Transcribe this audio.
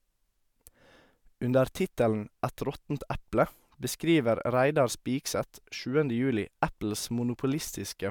Under tittelen «Et råttent eple» beskriver Reidar Spigseth 7. juli Apples monopolistiske